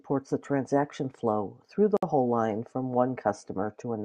supports the transaction flow through the whole line from one customer to